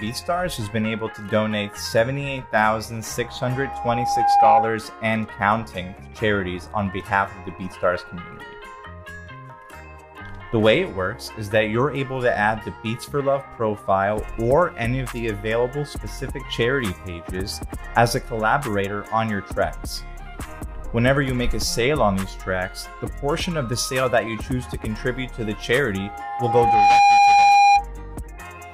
BeatStars has been able to donate $78,626 and counting to charities on behalf of the BeatStars community. The way it works is that you're able to add the Beats for Love profile or any of the available specific charity pages as a collaborator on your tracks. Whenever you make a sale on these tracks, the portion of the sale that you choose to contribute to the charity will go directly to them.